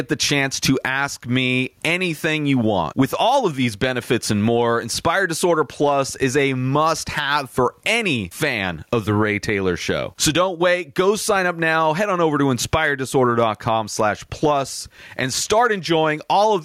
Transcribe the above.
get the chance to ask me anything you want. With all of these benefits and more, Inspired Disorder Plus is a must have for any fan of The Ray Taylor Show. So don't wait. Go sign up now. Head on over to inspireddisorder.com slash plus and start enjoying all of